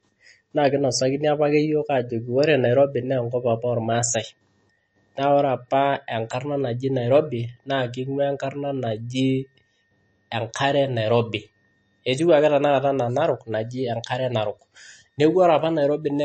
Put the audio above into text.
naa kinosakini apa yiok ajoki kore nairobi na nkop apa elmasae naaku kore apa nkarna naji nairobi naa keing'ua nkarna naji enkare nairobi etiu ake tanakata ana enarok naji enkare narok, naakore apa nairobi naa